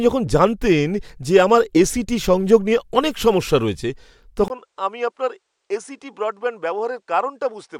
যখন জানতেন যে আমার এ.সি.টি সংযোগ নিয়ে অনেক সমস্যা রয়েছে, তখন আমি আপনার এ.সি.টি ব্রডব্যাণ্ড ব্যবহারের কারণটা বুঝতে